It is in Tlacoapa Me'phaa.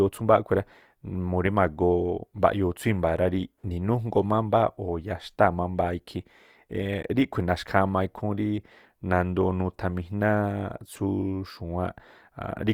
tsú mbáá khui̱ rá murí ma̱goo mba̱yoo tsú i̱mba̱a̱ rá rí ninujngoo mbáá o̱ yáá xtáa̱ má mbáá ikhí eeꞌ ríꞌkhui̱ naxkhamaa ikhúún rí nandoo nuthamijná tsú wu̱wáánꞌ.